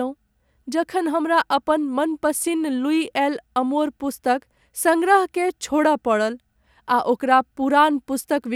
जखन हमरा अपन मनपसिन्न लुई एल'अमोर पुस्तक सङ्ग्रहकेँ छोड़य पड़ल आ ओकरा पुरान पुस्तक